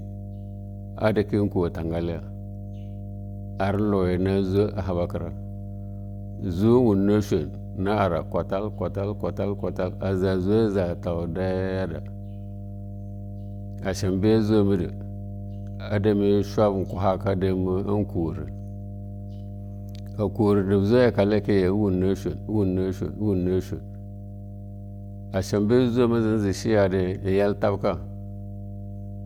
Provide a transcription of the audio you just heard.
in kuwa a tangalya in muna chan kwatar - kwatar - kwatar a za ajule a taunaiyada. Achan be jwame dai ya dai kava haka in kuwanye in wuna na hcur kwatar- kwatar kera a cham be zwa me aja za'a yi shiyada an yai tamka